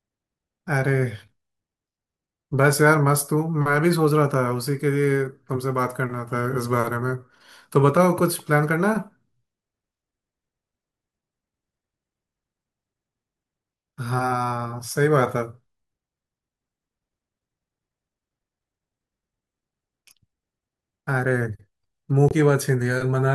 अरे बस यार मस्त हूँ मैं भी सोच रहा था उसी के लिए तुमसे बात करना था इस बारे में तो बताओ कुछ प्लान करना है? हाँ सही बात है अरे मुंह की बात छीन ली यार मनाली